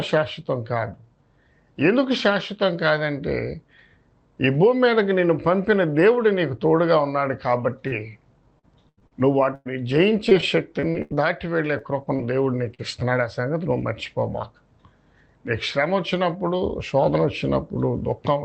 శాశ్వతం కాదు ఎందుకు శాశ్వతం కాదంటే ఈ భూమి మీదకి నేను పంపిన దేవుడు నీకు తోడుగా ఉన్నాడు కాబట్టి నువ్వు వాటిని జయించే శక్తిని దాటి వెళ్ళే కృపను దేవుడు నీకు ఇస్తున్నాడు ఆ సంగతి నువ్వు మర్చిపోబాక నీకు శ్రమ వచ్చినప్పుడు శోధన వచ్చినప్పుడు దుఃఖం